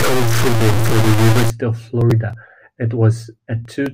college football for the University of Florida, and was a two-time